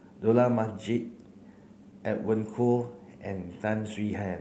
Dollah Majid Edwin Koo and Tan Swie Hian